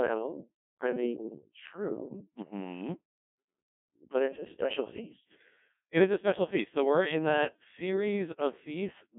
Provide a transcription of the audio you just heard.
Well, I mean, true. hmm But it's a special feast. It is a special feast. So we're in that series of feasts